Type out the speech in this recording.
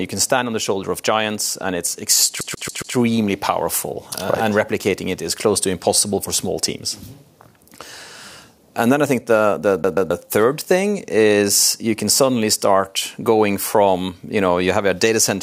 you can stand on the shoulder of giants, and it's extremely powerful, uh, right. and replicating it is close to impossible for small teams. And then I think the, the, the, third thing is you can suddenly start going from, you know, you have a data center